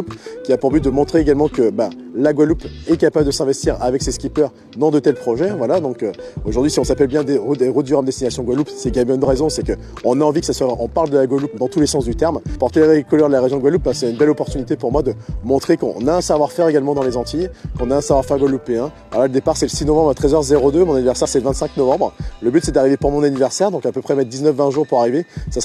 qui a pour but de montrer également que bah, la Guadeloupe est capable de s'investir avec ses skippers dans de tels projets. Voilà, donc euh, aujourd'hui, si on s'appelle bien des, des routes du destination Guadeloupe, c'est qu'il y a une raison, c'est qu'on a envie que ça soit, on parle de la Guadeloupe dans tous les sens du terme. Porter les couleurs de la région de Guadeloupe, bah, c'est une belle opportunité pour moi de montrer qu'on a un savoir-faire également dans les Antilles, qu'on a un savoir-faire guadeloupéen. Alors là, le départ, c'est le 6 novembre à 13h02, mon anniversaire, c'est le 25 novembre. Le but, c'est d'arriver pour mon anniversaire, donc à peu près mettre 19-20 jours pour arriver. Ça